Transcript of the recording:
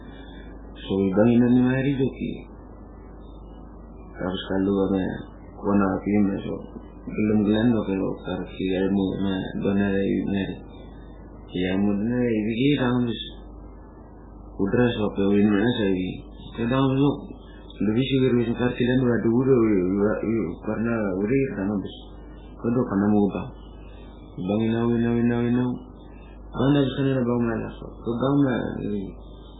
Lo huri bangiemene marik dok abas ka luama conacha masok glem klan da kisok kiarap macha domat ia ivik marik. Da kiarap macha donat ia ivichei da angabas. Hudra sak pe huri nep nanas ivichei, Kule da angabas dok ka resim karki uadi hut ia huri vamachi ia hureir da angabas. Kule dok kana mu kabang hubang inavuk, inavuk, inavuk kabang da a angabas klania kanabang machalat, sok ka bang ma